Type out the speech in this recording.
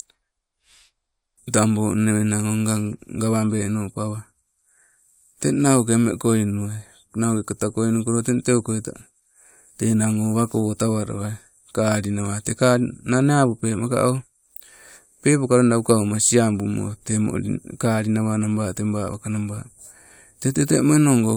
tabo, nne enang oh ngang gawabeno pawa, teng nauke meng koinuwai. Nauke katta koinukolo teng tteukoitai te enang oh wako otawalowai, kali rawa. Te kali nang eh apup maka oh pepoka loida ukauma siabumo, te kali rawa raba wakanaba, tete te monogo